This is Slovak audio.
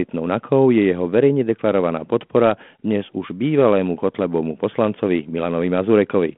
Litnou Nakou je jeho verejne deklarovaná podpora dnes už bývalému kotlebomu poslancovi Milanovi Mazurekovi.